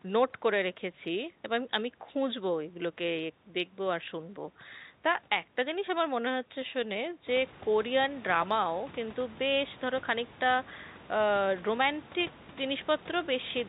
note করে রেখেছি এবং আমি খুঁজবো এগুলোকে দেখবো আর শুনবো তা একটা জিনিস আমার মনে হচ্ছে শুনে যে কোরিয়ান ড্রামাও কিন্তু বেশ ধরো খানিকটা রোম্যান্টিক জিনিসপত্র বেশি